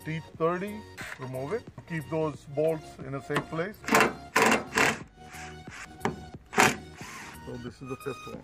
T30, remove it, keep those bolts in a safe place. So this is the first one.